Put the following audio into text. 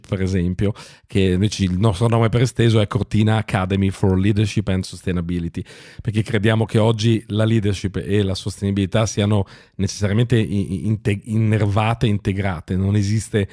per esempio, che invece il nostro nome per esteso è Cortina Academy for Leadership and Sustainability, perché crediamo che oggi la leadership e la sostenibilità siano necessariamente inte- innervate, integrate, non esiste